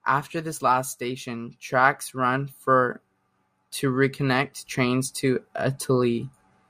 After this last station, tracks run for to reconnect trains to "Auteuil".